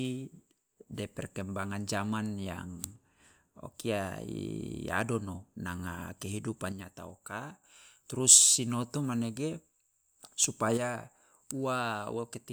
de perkembangan jaman yang o kia adono nanga kehiduapan nyata oka, trus sinoto manege supaya ua wo